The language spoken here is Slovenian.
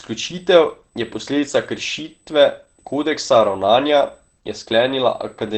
Izključitev je posledica kršitve kodeksa ravnanja, je sklenila